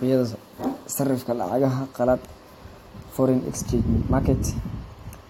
suuqyada sarifka lacagaha qalaad foreign exchange market,